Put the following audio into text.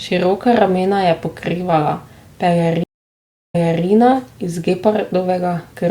Široka ramena je pokrivala pelerina iz gepardovega